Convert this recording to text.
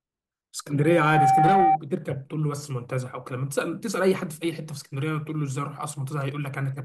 اسكندريه عادي اسكندريه وبتركب تقول له بس المنتزه او كلام تسال تسال اي حد في اي حته في اسكندريه تقول له ازاي اروح قصر المنتزه هيقول لك هنركب